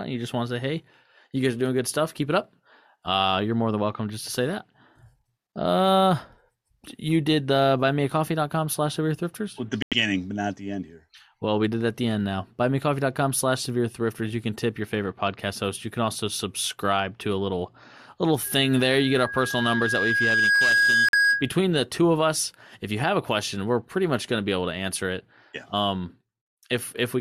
out, you just want to say, hey, you guys are doing good stuff. Keep it up. Uh, you're more than welcome just to say that. Uh, you did the buymeacoffee.com slash severe thrifters? Well, the beginning, but not the end here. Well, we did at the end now. Buymeacoffee.com slash severe thrifters. You can tip your favorite podcast host. You can also subscribe to a little little thing there. You get our personal numbers. That way, if you have any questions between the two of us, if you have a question, we're pretty much going to be able to answer it. Yeah. Um, if if we